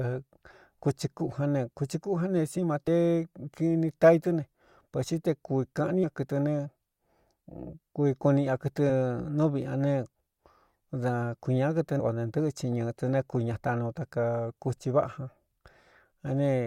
kuchi kuꞌū ján ne kūchi kuꞌu ján ne si mate kīꞌni tai tɨ́ ne vēxi te kui kāꞌan ní kɨtɨ ne kui kuniꞌi a kɨtɨ nú viꞌꞌ ñan ne da kuiñā kɨtɨ o ne ntɨ́ꞌchin ñɨɨ̄ tɨ né kuiñaꞌ tanuu taka kuchi váꞌa jan ane